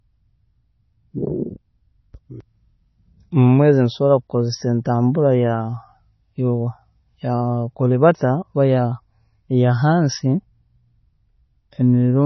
mumweezi nsobola kukozesa entambura ya- yokurubata oba eya hansi emirundi